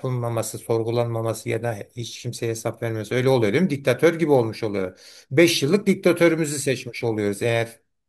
yapılmaması, sorgulanmaması ya da hiç kimseye hesap vermemesi öyle oluyor değil mi? Diktatör gibi olmuş oluyor. 5 yıllık diktatörümüzü seçmiş oluyoruz eğer